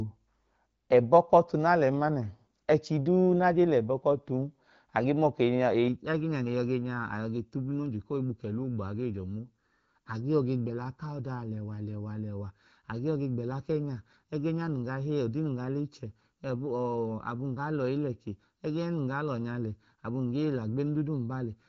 ebọ kọtu na lẹnmanẹ. Ẹchi duu na jen le bok’otun ẹgẹ neyi yọ genugaa ayọ ge t’ubl’unonji koo ohigbu kela agboa ge juọ nmọ. Age yọ ge gbela kaọda alewa lewalwa. Ajee yọ ge gbẹla k’ẹẹnya, egẹẹnya num ga hei ọdinya nun gee le ichẹ, ọọ abun ga lọyi lẹ kẹ ẹgẹẹnya nun gaa lọnga le, abungee lagbenu dudu mbaa lee?